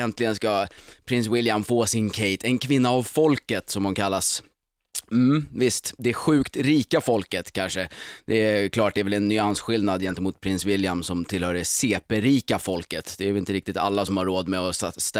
äntligen ska prins William få sin Kate, en kvinna av folket som hon kallas. Mm, visst, det sjukt rika folket kanske. Det är klart, det är väl en nyansskillnad gentemot prins William som tillhör det CP-rika folket. Det är väl inte riktigt alla som har råd med att